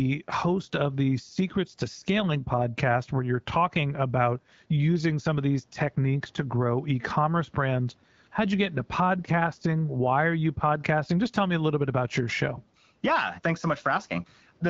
host of the Secrets to Scaling podcast, where you're talking about using some of these techniques to grow e commerce brands. How'd you get into podcasting? Why are you podcasting? Just tell me a little bit about your show. Yeah, thanks so much for asking the